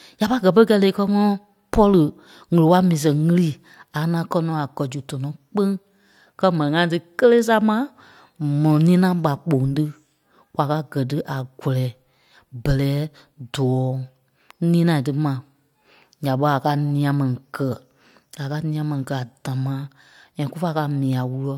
ya pai gɛ́ pere kɛ́ lè íkɛ ŋɔnɔ pɔ̀ri ŋèle-wala mii seŋ ɣili a naa kɛ́ nɔ̀ a kɛ́ zu tɔnɔɔ kpéŋ kɛ́ mɛni ŋai tí kélee sama m̀ɔlɔŋ nina ɓà kpoŋ tí. Kwa káa kɛ́ tí a kɔlɛɛi bɛlɛ dɔɔ ninai tí ma nya ɓé a káa nia meni kɛ̀ a káa nia mɛni kɛ̀ a damaa and kufa káa mii a wùlɔ